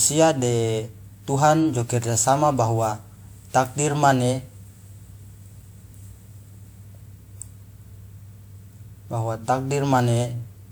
manusia de tuhan jo kerjasama bahwa takdir mane bahwa takdir mane